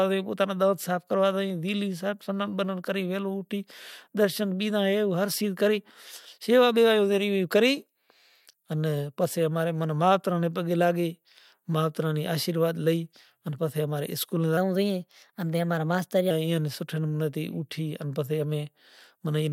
آھی ہوتا نوں دوت صاف کروا رہیو گیلیوں شہ شنم بنم کری ویلو اٹھی درشن بنا ایوو ھرشیو کری شیوا بیوا ایویوں کری انے پسے مارے ماتڑن نے پگی لاگی ماتڑا نی آشرواد لئی انے مارے اسکول جاؤں جوئیے انے مارا ماسترا ایئن سوٹھے نمنے تھی اٹھے انے پسے امے منے